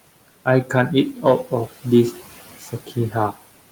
I can't eat All of This Sekihan